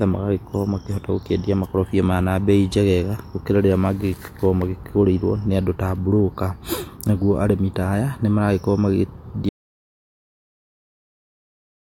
magagĩkorwo makĩhota gũkĩendĩa makorobia maya na mbei njegega gũkĩra rĩrĩa mangĩgikorwo makĩgũrĩirwo ni andu ta broker. Nagũo arĩmi ta aya nĩ maragĩkorwo makĩendia